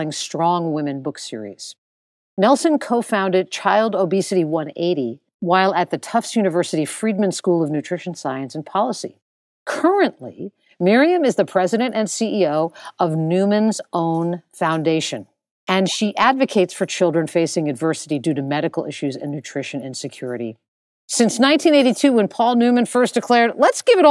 Strong Women book series. Nelson co founded Child Obesity 180 while at the Tufts University Friedman School of Nutrition Science and Policy. Currently, Miriam is the president and CEO of Newman's Own Foundation, and she advocates for children facing adversity due to medical issues and nutrition insecurity since 1982, when Paul Newman first declared, let's give it